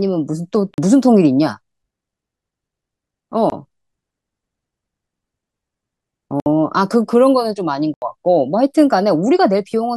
아니면 무슨 또, 또 무슨 통일이 있냐? 어, 어, 아, 그, 그런 거는 좀 아닌 같고. 뭐 하여튼 간에 우리가 낼 비용은